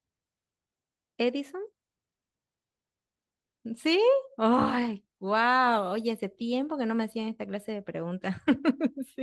Edison, ¿sí? ¡Ay, wow! Oye, hace tiempo que no me hacían esta clase de preguntas.